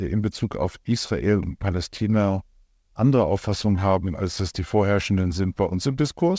in Bezug auf Israel und Palästina andere Auffassung haben, als es die vorherrschenden sind bei uns im Diskurs.